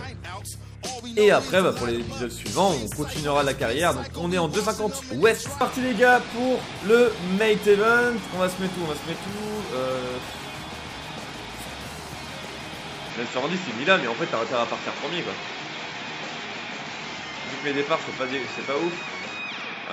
Et après, bah, pour les épisodes suivants, on continuera la carrière. Donc on est en 2,50 WEST C'est parti les gars pour le Mate Event. On va se mettre tout, on va se mettre tout. Même sur c'est c'est là, mais en fait, t'as intérêt à partir premier, quoi. Vu que mes départs sont pas, c'est pas ouf.